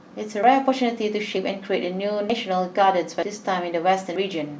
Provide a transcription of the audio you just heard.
it's a rare opportunity to shape and create a new national gardens but this time in the western region